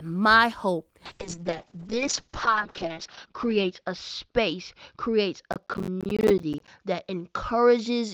And my hope is that this podcast creates a space, creates a community that encourages